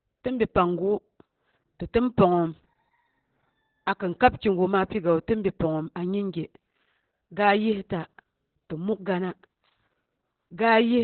ti bi panggu ti təm pangngoom a kin kab kigu ma pigawa tɨnn bi pangngoom a yinge. Ga yista tɨ mukgana, ga